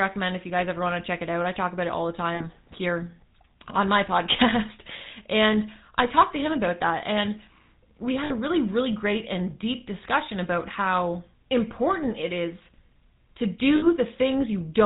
recommend if you guys ever want to check it out. I talk about it all the time here on my podcast. And I talked to him about that. And we had a really, really great and deep discussion about how important it is to do the things you don't